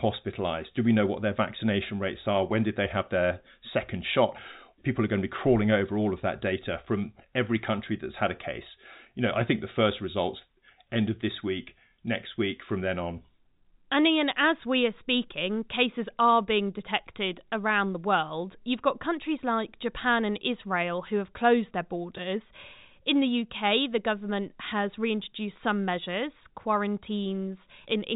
hospitalized? Do we know what their vaccination rates are? When did they have their second shot? people are going to be crawling over all of that data from every country that's had a case. You know, I think the first results end of this week, next week, from then on. And Ian, as we are speaking, cases are being detected around the world. You've got countries like Japan and Israel who have closed their borders. In the UK, the government has reintroduced some measures, quarantines. In